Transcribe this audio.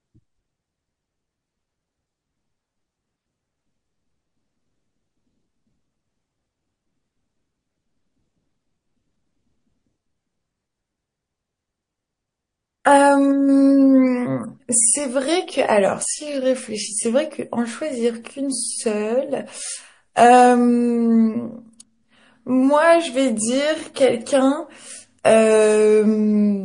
Euh, c'est vrai que, alors, si je réfléchis, c'est vrai qu'en choisir qu'une seule, euh, moi, je vais dire quelqu'un. euh,